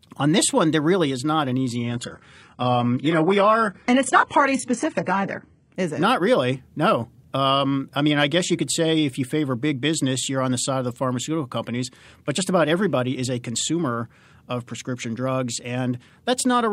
On this one, there really is not an easy answer. Um, you know, we are. And it's not party specific either, is it? Not really, no. Um, I mean, I guess you could say if you favor big business, you're on the side of the pharmaceutical companies, but just about everybody is a consumer of prescription drugs. And that's not a